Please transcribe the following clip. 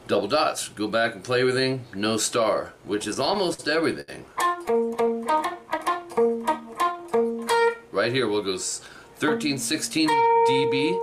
double dots. Go back and play everything, no star, which is almost everything. Right here we'll go 13, 16 dB,